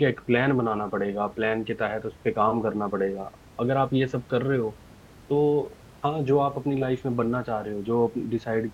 है एक प्लान बनाना पड़ेगा प्लान के तहत उस पे काम करना पड़ेगा अगर आप ये सब कर रहे हो तो हाँ जो आप अपनी लाइफ में बनना चाह रहे हो जो डिसाइड